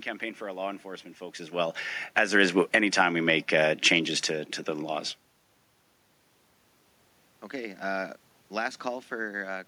campaign for our law enforcement folks as well, as there is any time we make uh, changes to to the laws. Okay, uh, last call for uh,